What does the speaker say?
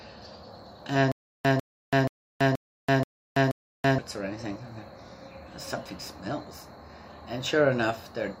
And carpets or anything. Something smells. And sure enough, the,